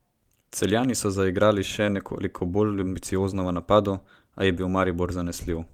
Celjani so zaigrali še nekoliko bolj ambiciozno v napadu, a je bil Maribor zanesljiv.